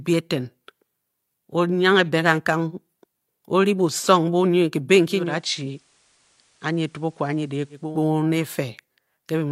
eten. o-nyanghe be kangkang o-ri busong mbu ke byi nki nyio-dachi. anyi etugukwu anyi kehkpo ne bafe ke bi mu